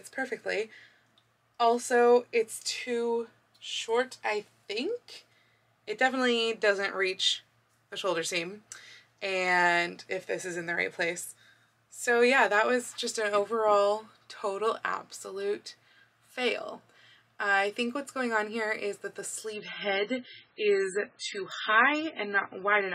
perfectly. Also, it's too short, I think. It definitely doesn't reach the shoulder seam and if this is in the right place. So yeah, that was just an overall total absolute fail. I think what's going on here is that the sleeve head is too high and not wide